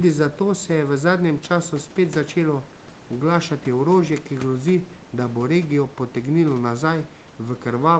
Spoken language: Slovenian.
zato se je v zadnjem času spet začelo oglašati orožje, ki grozi, da bo regijo potegnilo nazaj v krvava